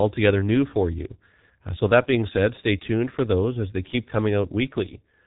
altogether new for you. Uh, so, that being said, stay tuned for those as they keep coming out weekly.